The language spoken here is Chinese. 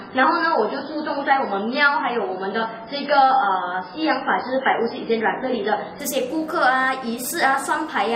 然后呢，我就注重在我们喵，还有我们的这个呃西洋法，就是百是一件软这里的这些顾客啊、仪式啊、双排